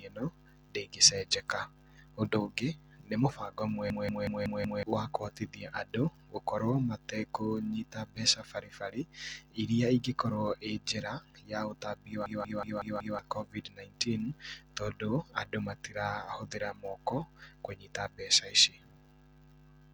ĩno ndĩngĩcenjeka. Ũndũ ũngĩ, nĩ mũbango mwega wa kũhotithia andũ gũkorwo matekũnyita mbeca baribari iria ingĩkorwo ĩ njĩra ya ũtambia ta covid 19 tondũ andũ matirahũthĩra moko kũnyita mbeca ici.